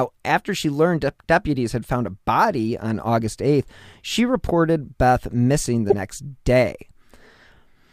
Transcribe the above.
after she learned de- deputies had found a body on August 8th, she reported Beth missing the next day.